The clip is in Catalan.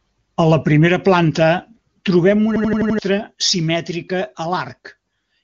A la primera planta trobem una finestra simètrica a l'arc